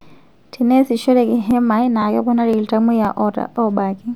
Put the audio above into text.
Teneesishoreki hemai naa keponari ltamoyia oobaki